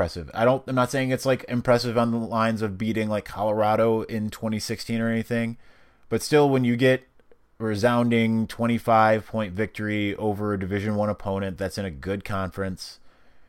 impressive. I don't. I'm not saying it's like impressive on the lines of beating like Colorado in 2016 or anything, but still, when you get resounding 25 point victory over a division 1 opponent that's in a good conference